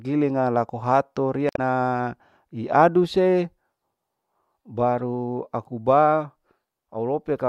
gilinga laku hatu riyana aduse baru akuba awalopeka